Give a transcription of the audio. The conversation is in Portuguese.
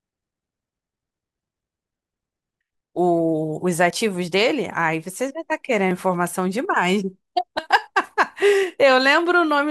O- os ativos dele, aí vocês vão estar querendo informação demais. Eu lembro o nome